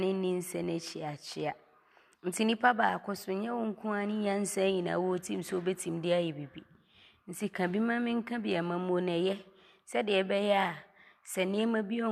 ne nnim sɛ n’akyi akyea” nti nnipa baako so, nyɛ wo nko ara nyansaa nyinaa wɔ wo tim sɛ wobɛtim de ayɛ bibi nti ka bi ma menka bi amammuo no, ɔyɛ. Sɛdeɛ ɔbɛyɛ a sɛ nnoɔma bi